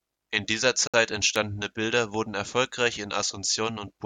In dieser Zeit entstandene Bilder wurden erfolgreich in Asunción und